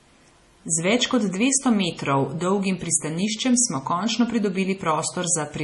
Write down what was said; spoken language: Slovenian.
Z več kot dvesto metrov dolgim pristaniščem smo končno pridobili prostor za